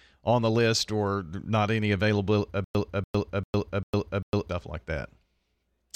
on the list or not any available stuff like that.